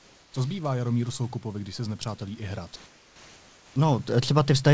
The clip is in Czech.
Co zbývá Jaromíru Soukupovi, když se znepřátelí i hrad? No, třeba ty vztahy s